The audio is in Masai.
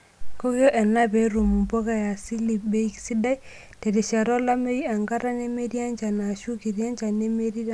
Keiko ena pee etum mpuka e asili bei sidai terishata olameyu enkata nemetii enchan aashu aa kiti enchan nemetii